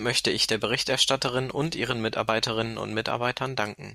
möchte ich der Berichterstatterin und ihren Mitarbeiterinnen und Mitarbeitern danken.